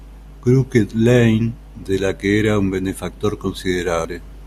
Crooked Lane, de la que era un benefactor considerable.